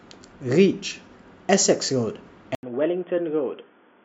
REACH Essex Road and Wellington Road